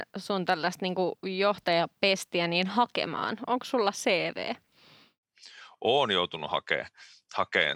sun tällaista niin johtajapestiä niin hakemaan? Onko sulla CV? Olen joutunut hakemaan, hakeen,